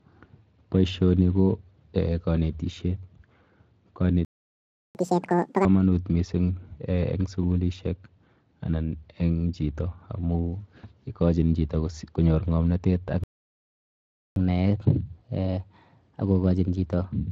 Boisioni ko eh konetishet. Konetishet kobo komonut mising eng sukulishek anan eng chito amu ikochin chito konyor ng'omnatet ak naet eh ak kokochin chito